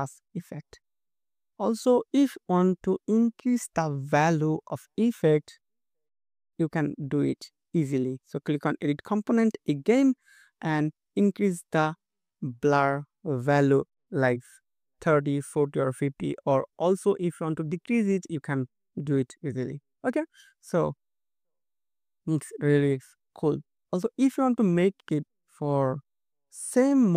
effect. Also, if you want to increase the value of effect, you can do it easily. So click on edit component again and increase the blur value like 30, 40 or 50 or also if you want to decrease it, you can do it easily. Okay, so it's really cool. Also, if you want to make it for same